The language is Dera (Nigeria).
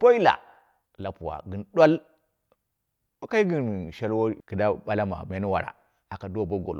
buila la puwa gɨn dwal wa kai gɨn sholwo kida malama menwara aka do bo golə